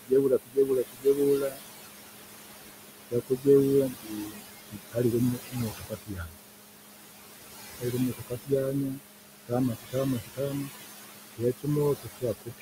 kijewula kijewula kijewula. Pyakujeuwe ndi- ndipalile umo- umoto pakyanya, upalile umoto pakyanya, nditama nditama nditama, ndihetsa umoto kuwa